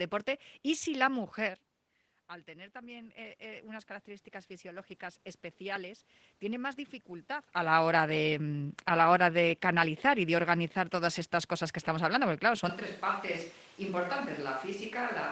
deporte? Y si la mujer al tener también eh, eh, unas características fisiológicas especiales, tiene más dificultad a la hora de mm, a la hora de canalizar y de organizar todas estas cosas que estamos hablando, porque claro, son tres partes importantes, la física, la,